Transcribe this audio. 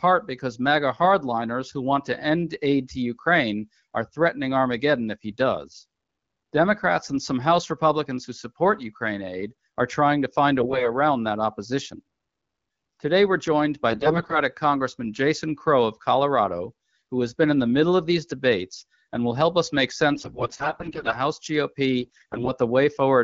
part because MAGA hardliners who want to end aid to Ukraine are threatening Armageddon if he does. Democrats and some House Republicans who support Ukraine aid are trying to find a way around that opposition. Today, we're joined by Democratic Congressman Jason Crow of Colorado, who has been in the middle of these debates and will help us make sense of what's happened to the House GOP and what the way forward